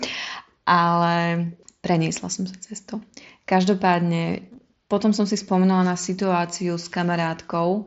ale preniesla som sa cez to. Každopádne, potom som si spomenula na situáciu s kamarátkou,